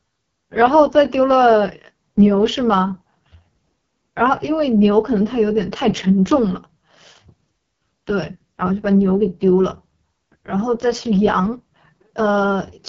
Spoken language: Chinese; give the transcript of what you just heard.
然后再丢了牛是吗？然后因为牛可能它有点太沉重了，对，然后就把牛给丢了。然后再是羊。呃，